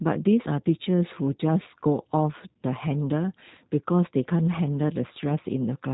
but these are teachers who just go off the handle because they can't handle the stress in the